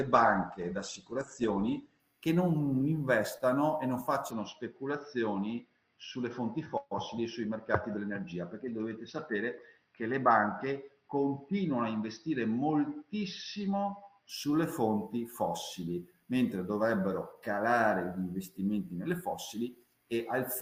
banche ed assicurazioni che non investano e non facciano speculazioni sulle fonti fossili e sui mercati dell'energia, perché dovete sapere che le banche continuano a investire moltissimo sulle fonti fossili, mentre dovrebbero calare gli investimenti nelle fossili e